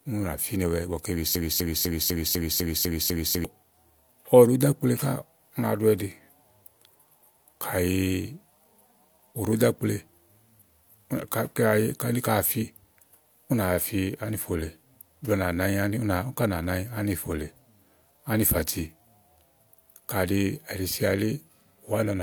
ù nà finɛwɛ igbɔke be si ɖòó do àkple kà ùnàà ɖo ɔwɛ ɛ̀ɖi. Kàyi àfi ùnà wàa fi àniƒole ùni kà nà wa nànyi àniƒole, ànìƒati kàɖi è ɖèe sià eli uwà lɔ nà